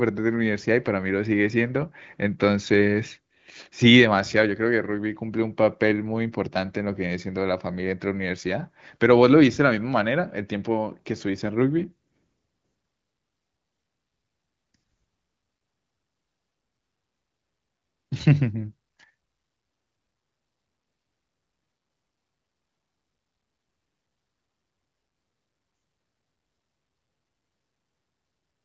importante de la universidad y para mí lo sigue siendo, entonces... Sí, demasiado. Yo creo que el rugby cumple un papel muy importante en lo que viene siendo la familia entre la universidad. Pero vos lo viste de la misma manera, el tiempo que estuviste en rugby.